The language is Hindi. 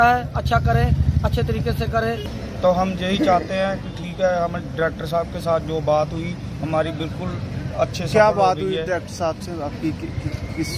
है अच्छा करें अच्छे तरीके से करें तो हम यही चाहते हैं कि ठीक है हमें डायरेक्टर साहब के साथ जो बात हुई हमारी बिल्कुल अच्छे से क्या बात हुई डायरेक्टर साहब से आपकी इस